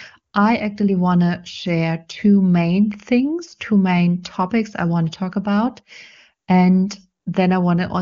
I actually want to share two main things, two main topics I want to talk about. And then I want to